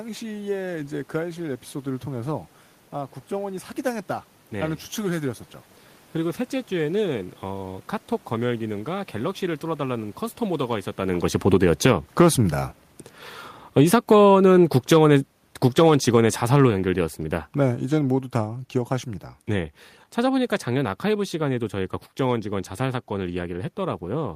당시에 이제 그 알실 에피소드를 통해서 아 국정원이 사기당했다. 네. 라는 추측을 해드렸었죠. 그리고 셋째 주에는 어, 카톡 검열 기능과 갤럭시를 뚫어달라는 커스텀 오더가 있었다는 것이 보도되었죠. 그렇습니다. 어, 이 사건은 국정원의 국정원 직원의 자살로 연결되었습니다. 네, 이제는 모두 다 기억하십니다. 네, 찾아보니까 작년 아카이브 시간에도 저희가 국정원 직원 자살 사건을 이야기를 했더라고요.